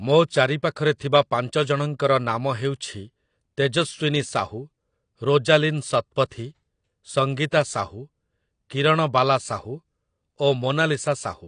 ମୋ ଚାରିପାଖରେ ଥିବା ପାଞ୍ଚ ଜଣଙ୍କର ନାମ ହେଉଛି ତେଜସ୍ୱିନୀ ସାହୁ, ରୋଜାଲିନ ଶତପଥୀ, ସଙ୍ଗୀତା ସାହୁ, କିରଣବାଲା ସାହୁ ଓ ମୋନାଲିସା ସାହୁ ।